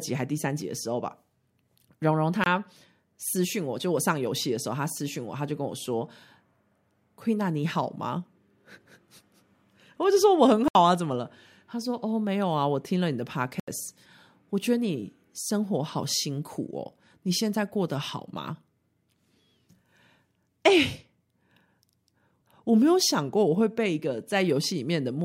集还第三集的时候吧，蓉蓉她。私讯我，就我上游戏的时候，他私讯我，他就跟我说：“奎娜你好吗？” 我就说我很好啊，怎么了？他说：“哦，没有啊，我听了你的 podcast，我觉得你生活好辛苦哦，你现在过得好吗？”哎，我没有想过我会被一个在游戏里面的陌